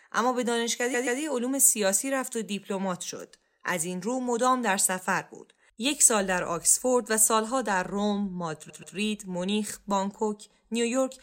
اما به دانشکده علوم سیاسی رفت و دیپلمات شد. از این رو مدام در سفر بود. یک سال در آکسفورد و سالها در روم، مادرید، مونیخ، بانکوک، نیویورک